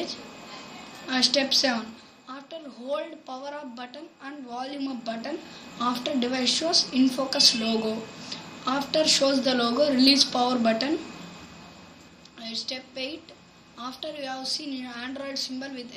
Uh, step 7. After hold power up button and volume up button after device shows InFocus logo. After shows the logo release power button. Uh, step 8. After you have seen your Android symbol with